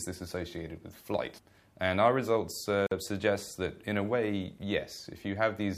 this associated with flight? And our results uh, suggest that, in a way, yes, if you have these